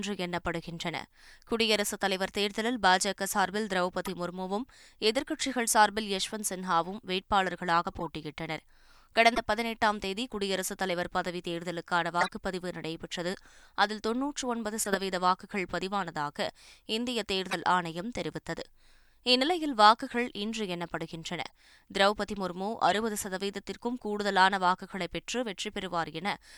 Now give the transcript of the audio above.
இன்று எண்ணப்படுகின்றன குடியரசுத் தலைவர் தேர்தலில் பாஜக சார்பில் திரௌபதி முர்முவும் எதிர்க்கட்சிகள் சார்பில் யஷ்வந்த் சின்ஹாவும் வேட்பாளர்களாக போட்டியிட்டனர் கடந்த பதினெட்டாம் தேதி குடியரசுத் தலைவர் பதவி தேர்தலுக்கான வாக்குப்பதிவு நடைபெற்றது அதில் தொன்னூற்று ஒன்பது சதவீத வாக்குகள் பதிவானதாக இந்திய தேர்தல் ஆணையம் தெரிவித்தது இந்நிலையில் வாக்குகள் இன்று எண்ணப்படுகின்றன திரௌபதி முர்மு அறுபது சதவீதத்திற்கும் கூடுதலான வாக்குகளை பெற்று வெற்றி பெறுவார் என